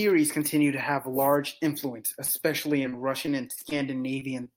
theories continue to have large influence, especially in Russian and Scandinavian